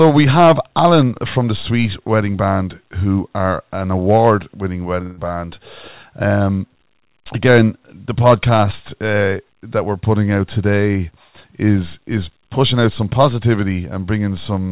So we have Alan from the Suite Wedding Band, who are an award winning wedding band. Um, again, the podcast uh, that we're putting out today is is pushing out some positivity and bringing some